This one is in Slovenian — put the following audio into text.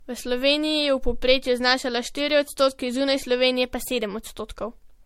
V Sloveniji je v povprečju znašala štiri odstotke, zunaj Slovenije pa sedem odstotkov.